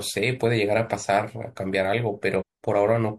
sé, puede llegar a pasar, a cambiar algo, pero por ahora no